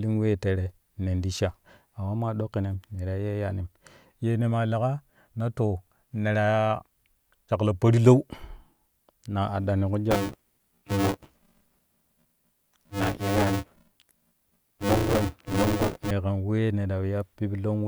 pilin wee tere nen ti sha amma maa ɗo kinem ne ta iya yannim ye ne ma leƙa na to ne ta yaa shaklo parlau na aɗɗani jwal lo naa iya yaano longku wen longku ne kan wee ne la iya piplon